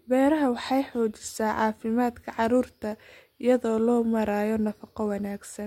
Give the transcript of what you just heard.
Beeraha waxay xoojisaa caafimaadka carruurta iyada oo loo marayo nafaqo wanaagsan.